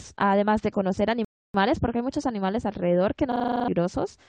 además de conocer animales, porque hay muchos animales alrededor que no peligrosos,